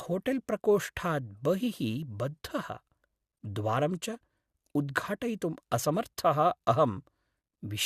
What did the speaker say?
होटेल्प्रकोष्ठात् बहिः बद्धः, द्वारं च उद्घाटयितुम् असमर्थः अहं